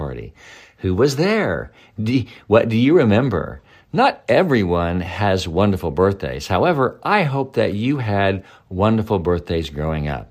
party? Who was there? Do, what do you remember? Not everyone has wonderful birthdays. However, I hope that you had wonderful birthdays growing up.